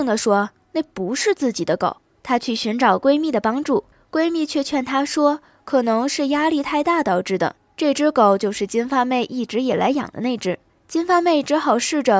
地说：“那不是自己的狗。”她去寻找闺蜜的帮助，闺蜜却劝她说：“可能是压力太大导致的。”这只狗就是金发妹一直以来养的那只。金发妹只好试着